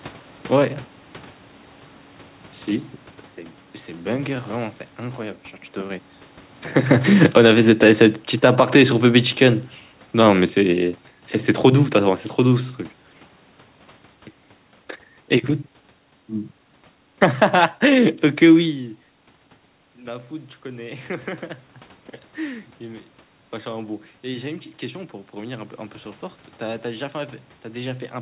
Ouais. Je te dis, C'est c'est- c'est banger, vraiment, c'est incroyable. Genre, tu devrais. On avait cette, cette petite aparté sur pépé chicken. Non, mais c'est c'est c'est trop doux, t'as- c'est trop doux ce truc. Écoute. Ok, oui. La food, tu connais. Il- Vachement bon. Et j'ai une petite question pour, pour revenir un peu, un peu sur le sport. T'as, t'as déjà fait, t'as déjà fait un